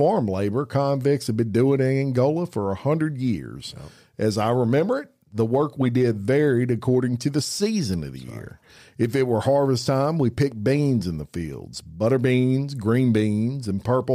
farm labor convicts have been doing in Angola for a hundred years. Yep. As I remember it, the work we did varied according to the season of the year. If it were harvest time, we picked beans in the fields, butter beans, green beans, and purple